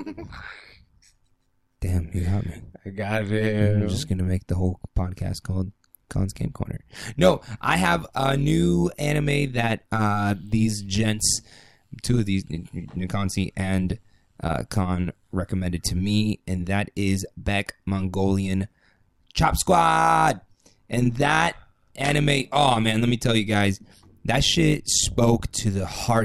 Damn, you got me. I got it. I'm just gonna make the whole podcast called Con's Game Corner. No, I have a new anime that uh, these gents, two of these, Nikonsi and uh, Khan, recommended to me, and that is Beck Mongolian Chop Squad. And that anime, oh man, let me tell you guys, that shit spoke to the heart